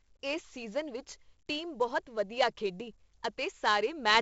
ਇਸ ਸੀਜ਼ਨ ਵਿੱਚ ਟੀਮ ਬਹੁਤ ਵਧੀਆ ਖੇਡੀ ਅਤੇ ਸਾਰੇ ਮੈਚ